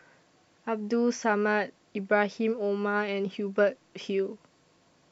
Abdul Samad Ibrahim Omar and Hubert Hill